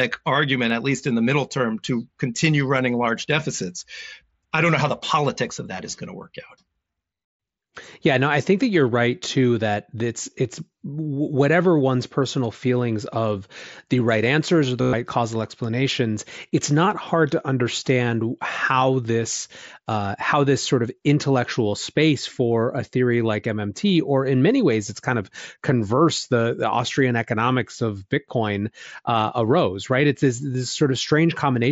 argument, at least in the middle term, to continue running large deficits. I don't know how the politics of that is going to work out. Yeah, no, I think that you're right too. That it's it's whatever one's personal feelings of the right answers or the right causal explanations it's not hard to understand how this uh, how this sort of intellectual space for a theory like mmt or in many ways it's kind of converse the, the austrian economics of bitcoin uh, arose right it's this, this, sort of strange combination